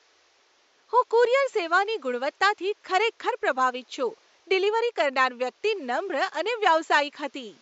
હું કુરિયર સેવાની ગુણવત્તાથી ખરેખર પ્રભાવિત છું. ડિલિવરી કરનાર વ્યક્તિ નમ્ર અને વ્યાવસાયિક હતી.